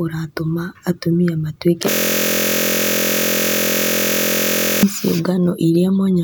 ũratũma atumia matuĩke nĩciũngana mwanya